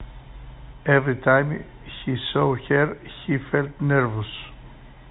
Every time he saw her, he felt nervous.